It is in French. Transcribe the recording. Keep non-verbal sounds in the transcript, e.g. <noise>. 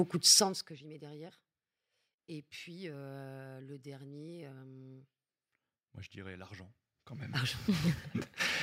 beaucoup de sens que j'y mets derrière. Et puis, le dernier. Moi, je dirais l'argent quand même. <laughs>